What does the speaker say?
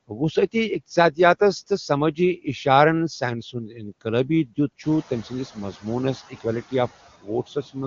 وُصعتی اِقتصٲدِ یاتس تہٕ سمٲجی ِاشارن سین سُند انقلٲبی دِیوُت چھُ تمہِ سندِس مضموُنس ایكولٹی آف وو٘ٹس